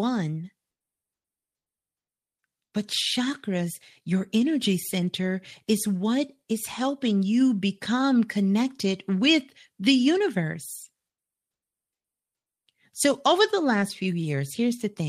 one. But chakras, your energy center, is what is helping you become connected with the universe. So, over the last few years, here's the thing